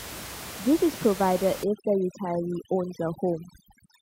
this is provided if the retiree owns a home